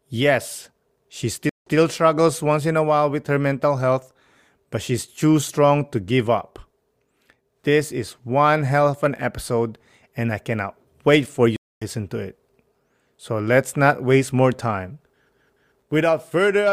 Yes, she still struggles once in a while with her mental health, but she's too strong to give up. This is one hell of an episode, and I cannot wait for you listen to it. So let's not waste more time without further